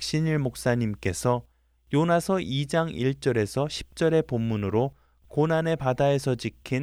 박신일 목사님께서 요나서 2장 1절에서 10절의 본문으로 고난의 바다에서 지킨